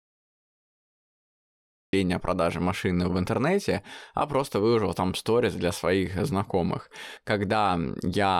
объявление о продаже машины в интернете, а просто выложил там сторис для своих знакомых. Когда я